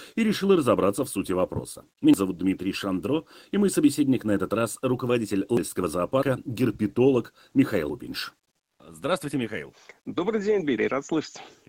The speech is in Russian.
и решила разобраться в сути вопроса. Меня зовут Дмитрий Шандро, и мой собеседник на этот раз – руководитель Латгальского зоопарка, герпетолог Михаил Пупинш. Здравствуйте, Михаил. Добрый день, Дмитрий, рад слышать.